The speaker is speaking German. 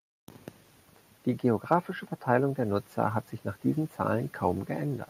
Die geografische Verteilung der Nutzer hat sich nach diesen Zahlen kaum geändert.